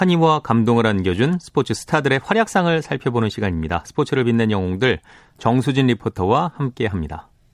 환희와 감동을 안겨준 스포츠 스타들의 활약상을 살펴보는 시간입니다. 스포츠를 빛낸 영웅들 정수진 리포터와 함께합니다.